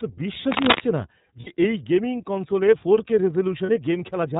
তো বিশ্বাসই হচ্ছে না এই গেমিং কনসোলে ফোরকে রেজোলিউশনে গেম খেলা